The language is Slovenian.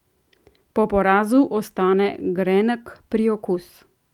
Po porazu ostane grenek priokus.